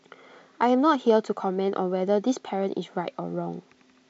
I am not here to comment on whether this parent is right or wrong